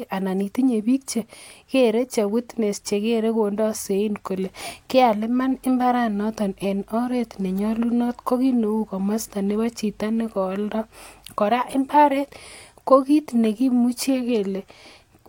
ana itinye biik chekere che witness chekere kondoo sein kole keal iman mbaranoton en oret nenyolunot ko kit neuu komosta nebo chito nekooldoo kora mbaret ko kit nekimuche kele